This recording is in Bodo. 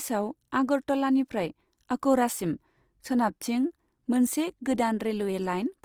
आगरतलानिफ्राय अखौरासिम सोनाबथिं मोनसे गोदान रेलवे लाइन